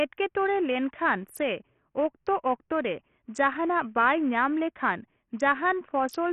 ᱮᱴᱠᱮᱴᱚᱬᱮ ᱞᱮᱱᱠᱷᱟᱱ ᱥᱮ ᱚᱠᱛᱚᱼᱚᱠᱛᱚ ᱨᱮ ᱡᱟᱦᱟᱸᱱᱟᱜ ᱵᱟᱭ ᱧᱟᱢ ᱞᱮᱠᱷᱟᱱ ᱡᱟᱦᱟᱱ ᱯᱷᱚᱥᱚᱞ